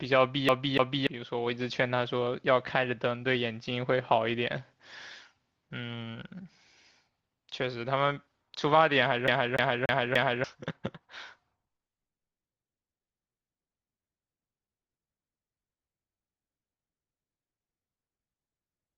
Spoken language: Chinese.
比较必比如说我一直劝他说要开着灯，对眼睛会好一点。嗯，确实他们出发点还是